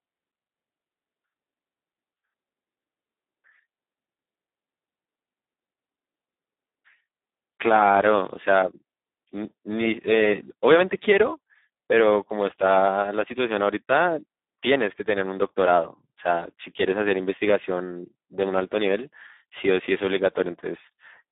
Claro, o sea, N- Ni, eh, obviamente quiero, pero como está la situación ahorita, tienes que tener un doctorado. O sea, si quieres hacer investigación de un alto nivel, sí o sí es obligatorio. Entonces,